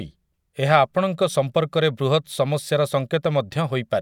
ଏହା ଆପଣଙ୍କ ସମ୍ପର୍କରେ ବୃହତ ସମସ୍ୟାର ସଙ୍କେତ ମଧ୍ୟ ହୋଇପାରେ